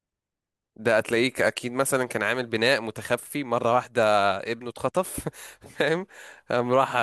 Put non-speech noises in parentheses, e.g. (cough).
ده هتلاقيك اكيد مثلا كان عامل بناء متخفي مره واحده ابنه اتخطف (laughs) فاهم قام راح